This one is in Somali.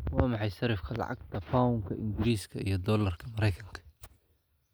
Waa maxay sarifka lacagta Pound-ka Ingiriiska iyo Doolarka Maraykanka?